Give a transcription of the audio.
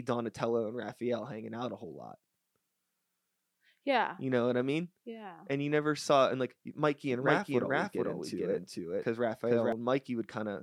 Donatello and Raphael hanging out a whole lot. Yeah. You know what I mean? Yeah. And you never saw and like Mikey and Raph would always get into it because Raphael and Mikey would kind of